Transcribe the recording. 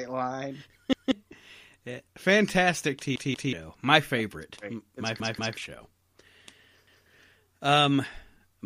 line. Eh, fantastic TV show. My favorite. My great. favorite show. Um